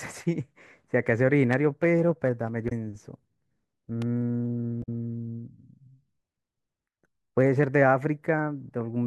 sé si, si acá es originario, pero pues dame, pienso. Mm, puede ser de África, de